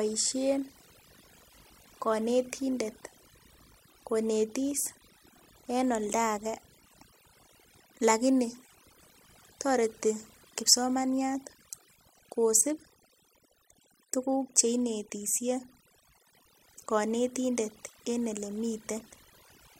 koboisien konetindet konetisiet en oldage lakini toreti kipsomaniat kosib tuguk chekinetisye konetindet en elemiten